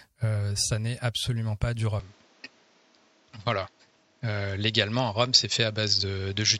ça n'est absolument pas du rhum. Voilà. légalement, un rhum, c'est fait à base de, jus